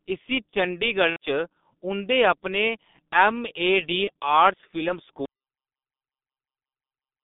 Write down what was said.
इस्सी चंडीगढ़ च उंʼदे अपने M. A. D. Arts film school